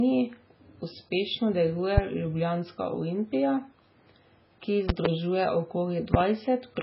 uspešno deluje ljubljanska Olimpija, ki združuje okoli dvajset